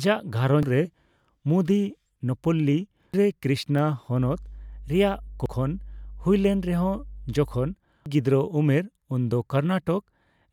ᱟᱡᱟᱜ ᱜᱷᱟᱨᱚᱡᱽ ᱨᱮ ᱢᱩᱫᱤᱱᱮᱯᱚᱞᱞᱤ ᱨᱮ ᱠᱨᱤᱥᱱᱟ ᱦᱚᱱᱚᱛ ᱨᱮᱭᱟᱜ ᱠᱷᱚᱱ ᱦᱩᱭᱞᱮᱱ ᱨᱮᱦᱚᱸ, ᱡᱚᱠᱷᱚᱱ ᱜᱤᱫᱽᱨᱟᱹ ᱩᱢᱮᱨ ᱩᱱ ᱫᱚ ᱠᱚᱨᱱᱟᱴᱚᱠ